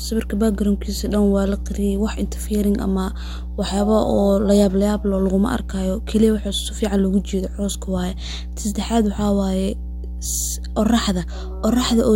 sawirka background kisa dhan walaqariye wax inta firin ama wax yaba oo layablayab leh luguma arkayo, keliya waxaa sifican logujedo cawska waye. Tan sedaxad waxaa waye oraxda, oraxda oo